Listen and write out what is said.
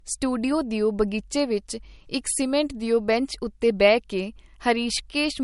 studio ਦਿਓ ਬਗੀਚੇ ਵਿਚ, ਇਕ ਸੀਮਿੰਟ ਦਿਓ ਬੰਚ ਉੇਤੇ ਬਹਿ ਕੇ ਹਰਿਸ਼ਕੇਸ਼